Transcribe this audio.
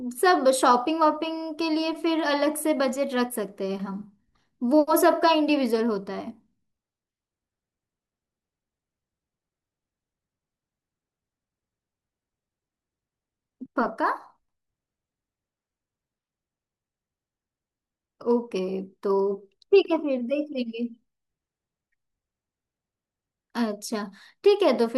सब शॉपिंग वॉपिंग के लिए फिर अलग से बजट रख सकते हैं हम वो सबका इंडिविजुअल होता है पक्का ओके तो ठीक है फिर देख लेंगे अच्छा ठीक है तो